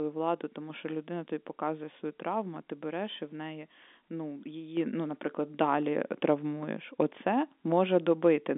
владу, тому що людина тобі показує свою травму, а ти береш і в неї ну, її, ну, наприклад, далі травмуєш. Оце може добити.